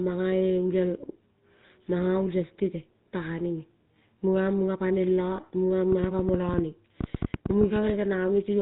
mangae olial manga olial teteng tea nengea, manga munga pa neng lo munga manga pamo le neng. Munge ka gel gena mo meng tituong